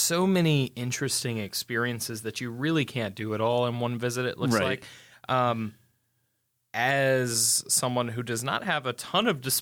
so many interesting experiences that you really can't do at all in one visit. It looks right. like. Um, as someone who does not have a ton of